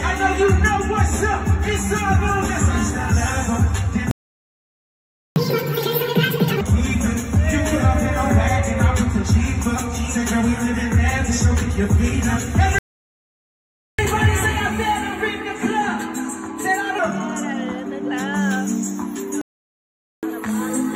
I know you know what's up. It's all on It's not love, then evil. Say, girl, it's something about you. Think I'm a keeper. You put up and I'm back and I'm with the cheaper. Say, girl, we living there to show me your freedom. Everybody say, I'm